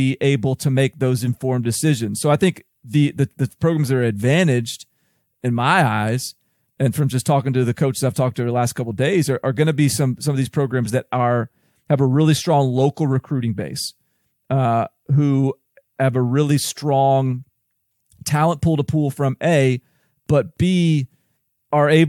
able to make those informed decisions. So I think the the, the programs that are advantaged in my eyes, and from just talking to the coaches I've talked to the last couple days, are, are going to be some some of these programs that are have a really strong local recruiting base, uh, who have a really strong talent pool to pull from A, but B are able